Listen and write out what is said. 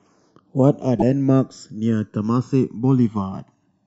what are landmarks near Temasek Boulevard